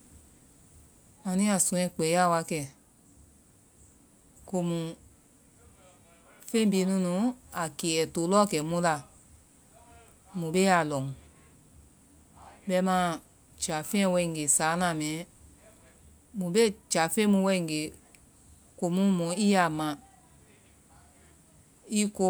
anu yaa suɔɛ kpɛyaa, komu feŋ bhii nunu a kee ai to lɔɔ kɛ mu la, mu bee a lɔŋ. Bɛmaa jafeŋɛ waegee saana mɛɛ, mu bee jafeŋ mu waegee kɛmu i ya ma i ko